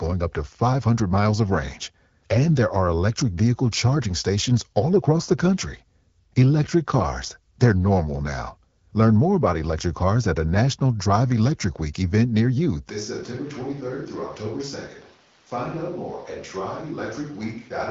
going up to 500 miles of range. And there are electric vehicle charging stations all across the country. Electric cars, they're normal now. Learn more about electric cars at the National Drive Electric Week event near you this September 23rd through October 2nd. Find out more at driveelectricweek.org.